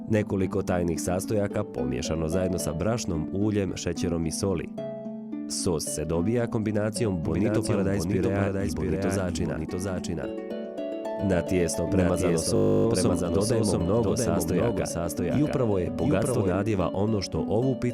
Nekoliko tajnih sastojaka pomiješano zajedno sa brašnom, uljem, šećerom i soli. Sos se dobija kombinacijom bonito paradajz pirea i bonito začina. Na tijesto premazano sosom dodajemo mnogo sastojaka. I upravo je bogatstvo nadjeva ono što ovu